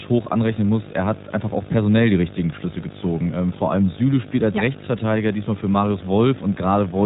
hoch anrechnen muss, er hat einfach auch personell die richtigen Schlüsse gezogen. Ähm, vor allem Süle spielt als ja. Rechtsverteidiger diesmal für Marius Wolf und gerade